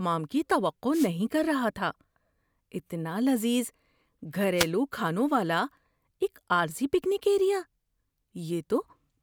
کی توقع نہیں کر رہا تھا – اتنا لذیذ گھریلو کھانوں والا ایک عارضی پکنک ایریا! یہ تو